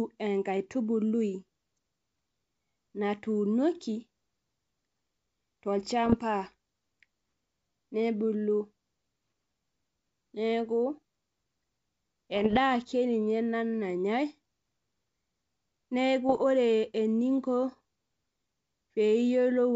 enkaitubului naatuunoki tolchampa nebulu. Neeku endaa ake ninye ena nanyae neeku ore eninko pee iyiolou